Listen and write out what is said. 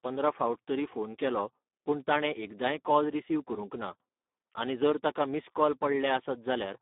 पंदरां फावट तरी फोन केलो पूण ताणें एकदांय कॉल रिसिव करूंक ना आनी जर ताका मिस कॉल पडले आसत जाल्यार